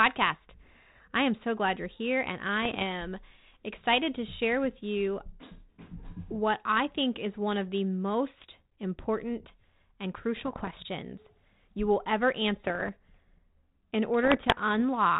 podcast. I am so glad you're here, and I am excited to share with you what I think is one of the most important and crucial questions you will ever answer in order to unlock